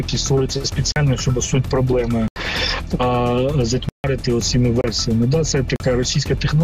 який створюється спеціально, щоб суть проблеми а, затьмарити оціми версіями. Да, Це така російська технологія,